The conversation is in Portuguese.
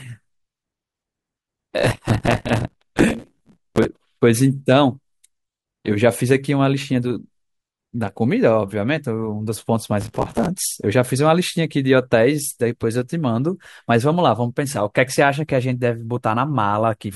Pois pois então, eu já fiz aqui uma listinha do, da comida, obviamente, um dos pontos mais importantes. Eu já fiz uma listinha aqui de hotéis, depois eu te mando. Mas vamos lá, vamos pensar. O que é que você acha que a gente deve botar na mala aqui?